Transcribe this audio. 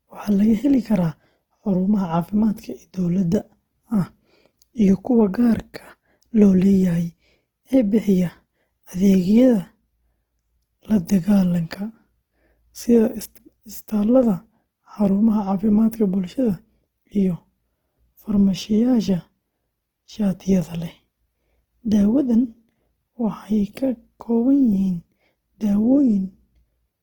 waxaa laga heli karaa xarumaha caafimaadka ee dowliga ah iyo kuwa gaarka loo leeyahay ee bixiya adeegyada la dagaallanka, sida isbitaallada, xarumaha caafimaadka bulshada, iyo farmashiyeyaasha shatiyada leh. Dawadan waxay ka kooban yihiin daawooyin,